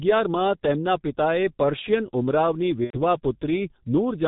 અગિયારમાં, તેમના પિતાએ પર્શિયન ઉમરાવની વિધવા પુત્રી નૂરજહાં